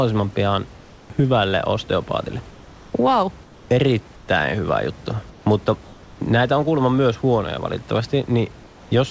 mahdollisimman pian hyvälle osteopaatille. Wow. Erittäin hyvä juttu. Mutta näitä on kuulemma myös huonoja valitettavasti, niin jos